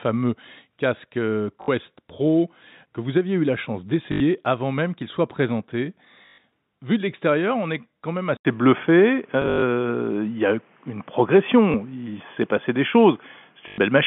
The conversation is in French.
fameux casque Quest Pro que vous aviez eu la chance d'essayer avant même qu'il soit présenté, vu de l'extérieur, on est quand même assez bluffé. Euh, il y a une progression, il s'est passé des choses. C'est belle